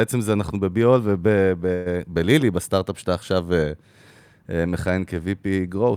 בעצם זה אנחנו בביול ובלילי, בסטארט-אפ שאתה עכשיו אה, אה, מכהן כ-VP growth,